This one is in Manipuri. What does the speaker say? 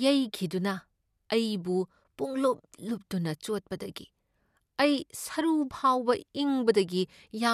ꯌꯩꯈꯤꯗꯨꯅ ꯑꯩꯕꯨ ꯄꯨꯡꯂꯨꯄ ꯂꯨꯞꯇꯨꯅ ꯆꯣꯠꯄꯗꯒꯤ ꯑꯩ ꯁꯔꯨ ꯐꯥꯎꯕ ꯏꯪꯕꯗꯒꯤ